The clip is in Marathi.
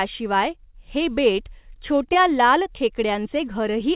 त्याशिवाय हे बेट छोट्या लाल खेकड्यांचे घरही